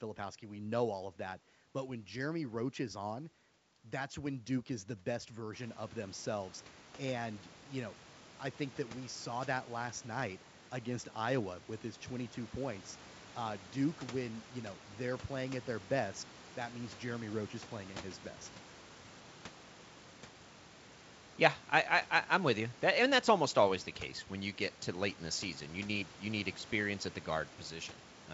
Filipowski. We know all of that. But when Jeremy Roach is on, that's when Duke is the best version of themselves. And, you know, I think that we saw that last night against Iowa with his 22 points. Uh, Duke, when, you know, they're playing at their best, that means Jeremy Roach is playing at his best. Yeah, I, I I'm with you. That and that's almost always the case when you get to late in the season. You need you need experience at the guard position,